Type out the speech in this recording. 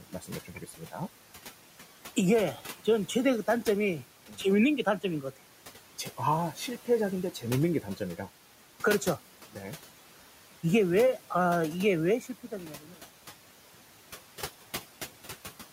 말씀 여쭤보겠습니다. 이게 전 최대 그 단점이 음. 재밌는 게 단점인 것 같아요. 제, 아 실패작인데 재밌는 게 단점이다. 그렇죠. 네. 이게 왜 아 이게 왜 실패작이냐면은 음. 제가 느끼기에는 시나리오를 쓰다만 것 같아요.